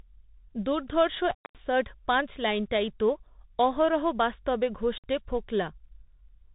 দুধর্র্ষঅ্যাবসার্ড punch লাইনটাই তোঅহরহ বাস্তবে ঘষটে ফোকলা